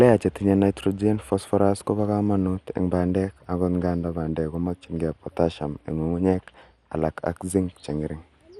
che tinye nitrogen , phosphorous kobo kamanut en bandes, agot ngandan bandek komokyingei potassium en ngu'ng'unyek alak ak Zinc che ngering.